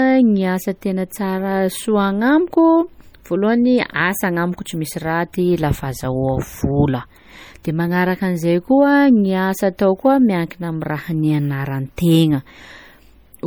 gny asa tena tsara soa agn'amiko: voalohany, asa agn'amiko tsy misy raty lafa azahoa vola, de magnaraka an'izay koa ny asa atao koa miankina amin'ny raha nianaran-tegna,